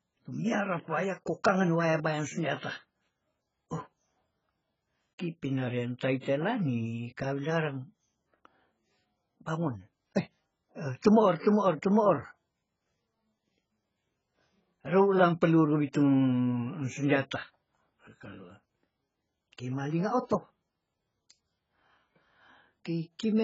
Miarab paya kokangen waya bayan senjata oh, ki pinarentai tela ni kawilarang bangon eh tumoor- tumoor- tumoor roulang peluru witung engsenjata, kimalinga oto kei